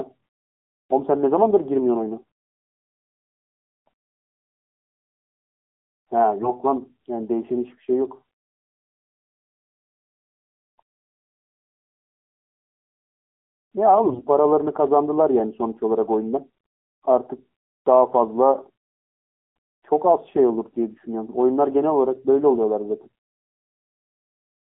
ya. Oğlum sen ne zamandır girmiyorsun oyuna? Ha yok lan. Yani değişen hiçbir şey yok. Ya oğlum paralarını kazandılar yani sonuç olarak oyundan. Artık daha fazla çok az şey olur diye düşünüyorum. Oyunlar genel olarak böyle oluyorlar zaten.